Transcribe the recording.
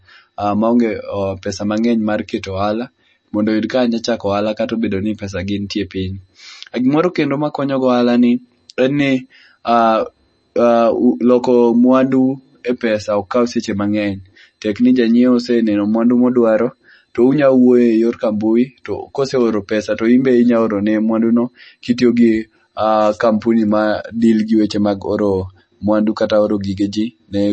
mang'eny mar keto e ohala mondo oyud kaka onyalo chako ohala kata obedo ni pesagi itie piny. Gimoro kendo mokonyogo ohala en ni loko mwandu e pesa ok kaw seche mang'eny, tek ni janyiewo oseneno mwandu ma odwaro to unyalo wuoyo eyor ka mbui ka oseoro mpesa to inbe inyalo orone mwandu no kitiyo gi kampuni ma deal gi weche mag oro mwandu kata oro gige ji